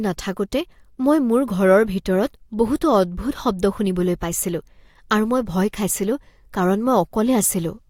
নাথাকোতে মই মোৰ ঘৰৰ ভিতৰত বহুতো অদ্ভুত শব্দ শুনিবলৈ পাইছিলোঁ আৰু মই ভয় খাইছিলোঁ কাৰণ মই অকলে আছিলোঁ।